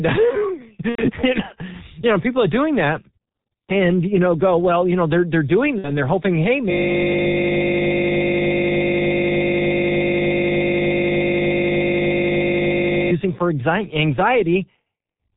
and, you know people are doing that and you know go well you know they're they're doing and they're hoping hey maybe using for anxiety